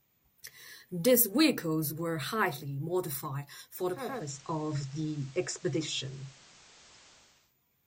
These vehicles were highly modified for the purposes of the expedition.